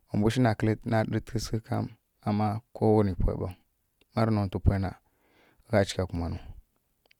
wa mbwushina kǝlǝ na lǝ́tǝghǝ sghǝ kam ama kowane pwe ɓo ma rǝ nontǝ pwe na gha cika kumanu